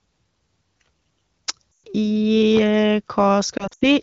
i Hva skal jeg si?